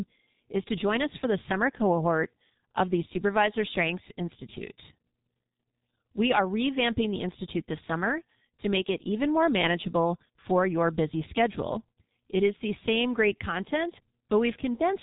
is to join us for the summer cohort of the Supervisor Strengths Institute. We are revamping the Institute this summer to make it even more manageable for your busy schedule. It is the same great content, but we've condensed